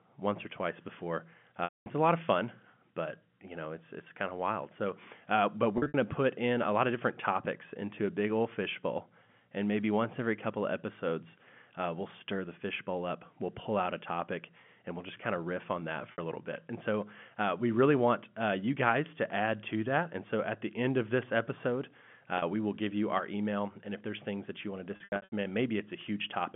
once or twice before, uh, it's a lot of fun, but you know, it's it's kind of wild. So, uh, but we're gonna put in a lot of different topics into a big old fishbowl, and maybe once every couple of episodes, uh, we'll stir the fishbowl up. We'll pull out a topic, and we'll just kind of riff on that for a little bit. And so, uh, we really want uh, you guys to add to that. And so, at the end of this episode, uh, we will give you our email. And if there's things that you want to discuss, man, maybe it's a huge topic